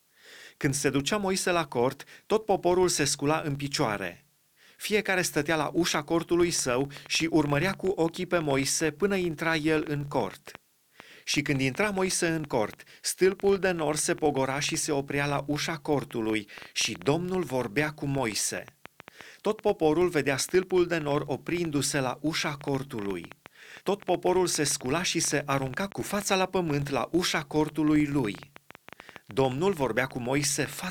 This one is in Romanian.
Când se ducea Moise la cort, tot poporul se scula în picioare. Fiecare stătea la ușa cortului său și urmărea cu ochii pe Moise până intra el în cort. Și când intra Moise în cort, stâlpul de nor se pogora și se oprea la ușa cortului și Domnul vorbea cu Moise. Tot poporul vedea stâlpul de nor oprindu-se la ușa cortului tot poporul se scula și se arunca cu fața la pământ la ușa cortului lui. Domnul vorbea cu Moise față